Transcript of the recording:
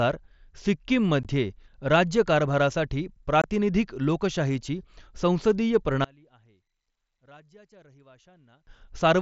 सिक्कीममध्ये राज्यकारभारासाठी प्रातिनिधिक लोकशाहीची संसदीय प्रणाली आहे, राज्याच्या रहिवाशांना